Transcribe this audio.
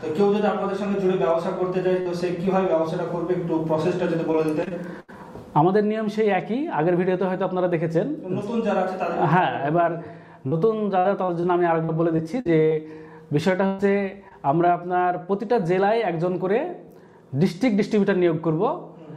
তো কেউ যদি আপনাদের সঙ্গে জুড়ে ব্যবসা করতে চায় তো সে কিভাবে ব্যবসাটা করবে একটু প্রসেসটা যদি বলে দিতেন আমাদের নিয়ম সেই একই আগের ভিডিওতে হয়তো আপনারা দেখেছেন নতুন যারা আছে তাদের হ্যাঁ এবার নতুন যাদের তাদের জন্য আমি আরেকবার বলে দিচ্ছি যে বিষয়টা হচ্ছে আমরা আপনার প্রতিটা জেলায় একজন করে ডিস্ট্রিক্ট ডিস্ট্রিবিউটার নিয়োগ করব